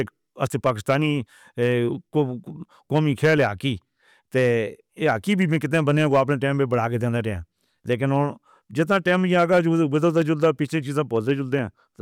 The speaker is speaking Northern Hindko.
اے پاکستانی۔ قومی کھیݪ ہاکی تے ہاکی وی کِتھوں بݨے گا؟ اپݨے وقت تے بݨا کے ݙیݨا ہا۔ پر جیڑھا وقت ایہہ کردا جو ݙسدا جو پچھلی چیز پُچھدے جو ہن